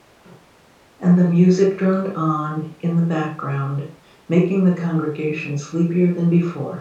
And the music droned on in the background making the congregation sleepier than before.